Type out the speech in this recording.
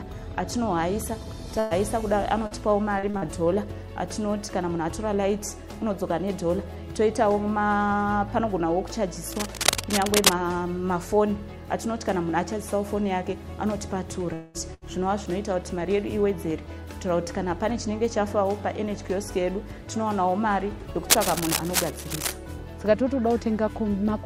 atinohaisa tahaisa kuda anotipawo mari madhola atinoti kana munhu atora light unodzoka nedhola toitawo panogonawo kuchajiswa kunyange mafoni atinoti kana munhu achajisawo foni yake anotipa two randi zvinova zvinoita kuti mari yedu iwedzere kutaura kuti kana pane chinenge chafawo paenergy kiosk yedu tinowanawo mari yokutsvaka munhu anogadzirisa saka totoda kutenga